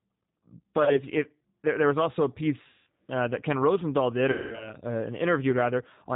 But if, if there, there was also a piece uh, that Ken Rosenthal did, uh, an interview rather, on